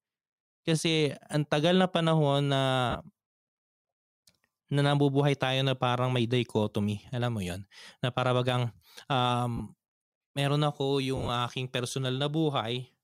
Kasi ang tagal na panahon na na nabubuhay tayo na parang may dichotomy. Alam mo yon Na para bagang um, meron ako yung aking personal na buhay,